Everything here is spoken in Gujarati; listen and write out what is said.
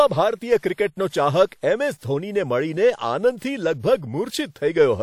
ભારતીય ક્રિકેટનો ચાહક એમ.એસ. ધોનીને મળીને આનંદથી લગભગ મૂર્છિત થઈ ગયો